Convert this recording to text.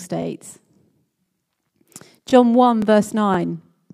states? John 1, verse 9,